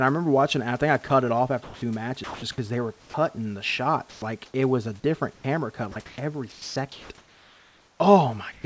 I remember watching, I think I cut it off after two matches just because they were cutting the shots. Like it was a different camera cut, like every second. Oh my